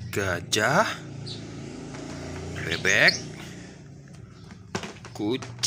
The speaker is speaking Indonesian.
Gajah. Bebek. Kucing.